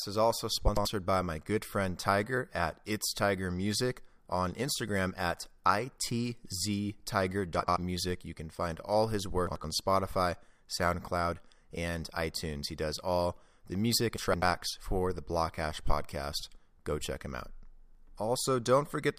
is also sponsored by my good friend Tiger at It's Tiger Music on Instagram at itztiger.music. You can find all his work on Spotify, SoundCloud, and iTunes. He does all the music and tracks for the Blockhash podcast. Go check him out. Also, don't forget